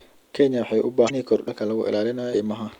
Kenya waxay u baahan inay kordhiso dadaalka lagu ilaalinayo kaymaha.